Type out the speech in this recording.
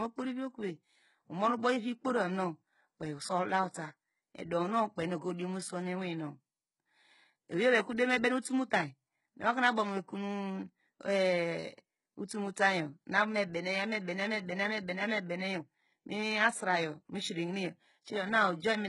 okove, omu abow ivi kporam nu kpei usul dowta edow nu kpei nu ogodiomo sowu mi iwinu, ewei evo ekro deri me bine utun utany, do okonu abowmu utun utany yor nu abow mebene, abow mubene, mu iwin asirayor me sire hineyor ona ojamina